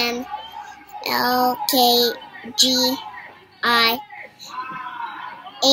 M L K G I